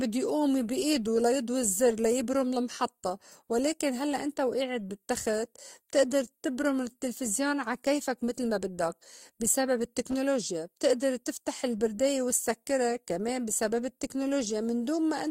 بدّو يئوم بي إيدو ليضوي الزّر ليبرُم المحطّة، ولكن هلّأ إنت وآعد بالتّخت بتأدر تِبرُم التلفزيون عا كيفك متل ما بدّك، بي سبب التكنولوجيا بتأدر تفتح البرداية وتسكّرا كمان بي سبب التكنولوجيا من دون ما